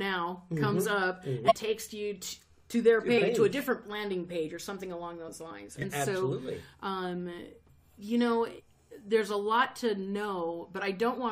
now mm-hmm. comes mm-hmm. up mm-hmm. and takes you to, to their page, page, to a different landing page or something along those lines. And Absolutely. so, um, you know, there's a lot to know, but I don't want